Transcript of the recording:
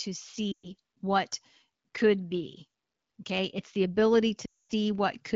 to see what could be Okay. It's the ability to see what